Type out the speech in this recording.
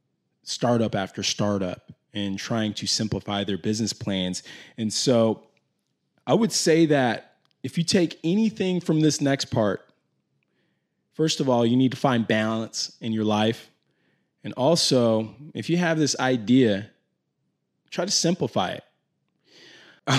startup after startup and trying to simplify their business plans. And so I would say that if you take anything from this next part, first of all, you need to find balance in your life. And also, if you have this idea, try to simplify it.